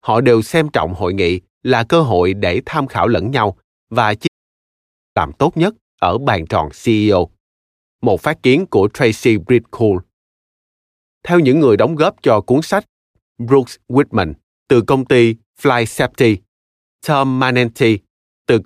họ đều xem trọng hội nghị là cơ hội để tham khảo lẫn nhau và chia làm tốt nhất ở bàn tròn CEO. Một phát kiến của Tracy Bridcool. Theo những người đóng góp cho cuốn sách Brooks Whitman từ công ty Fly Safety, Tom Manenti từ